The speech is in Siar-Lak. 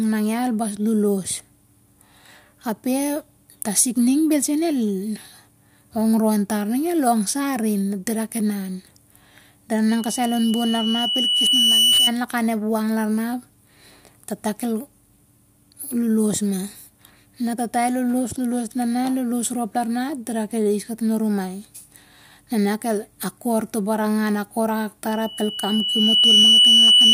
nanai iau, al bas lo'lo's," apeh e tasik ning bel su lo' el ongron tur. El long sa arin e tatu. Dira ki inan. Dira inan kasai lon bo'n lar na, el kos nanang i sai lakan ep wang lar na ape tata kel lo'lo's ma. Na e tata el lo'lo'los, lo'lo's ap na el lo'lo's rap rak ana, dira kel is katim lo rumai. Nana kel akor to' baran nangan. Akor akak tar ap, el kam kiom ma kating lakan